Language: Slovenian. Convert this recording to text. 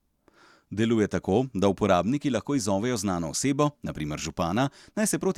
Deluje tako, da uporabniki lahko izzovejo znano osebo, na primer župana, naj se proti